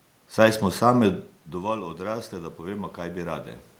Saj smo same dovolj odrasle, da povemo, kaj bi rade!